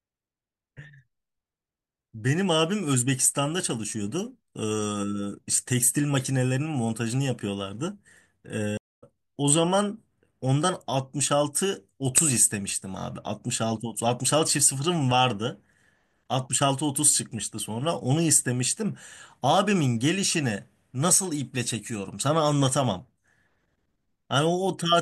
Benim abim Özbekistan'da çalışıyordu. Ee, işte tekstil makinelerinin montajını yapıyorlardı. Ee, o zaman ondan 66-30 istemiştim abi. 66-30. 66 çift sıfırım vardı. 66-30 çıkmıştı sonra. Onu istemiştim. Abimin gelişini nasıl iple çekiyorum sana anlatamam. Hani o, o tatil